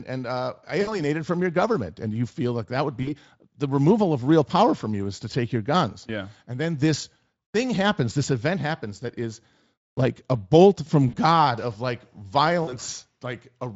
and uh, alienated from your government. And you feel like that would be the removal of real power from you is to take your guns. Yeah. And then this thing happens, this event happens that is like a bolt from God of like violence, like